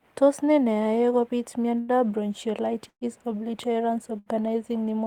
Tos ne neyoe kobit miondop bronchiolitis obliterans organizing